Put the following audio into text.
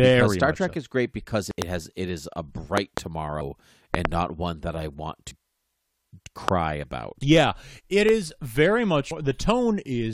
Very because Star Trek so. is great because it, it has it is a bright tomorrow and not one that I want to cry about. Yeah. It is very much more the tone is